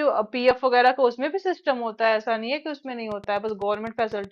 PF वगैरह का उसमें भी सिस्टम होता है ऐसा नहीं है कि उसमें नहीं होता है बस गवर्नमेंट फैसिलिटी